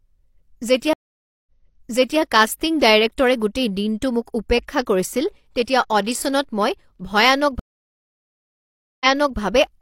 যেতিয়া কাষ্টিং ডাইৰেক্টৰে গোটেই দিনটো মোক উপেক্ষা কৰিছিল তেতিয়া অডিচনত মই ভয়ানকভাৱে